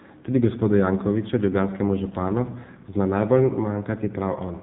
Tudi gospodu Jankoviću, ljubljanskemu županu, zna najbolj manjkati prav on.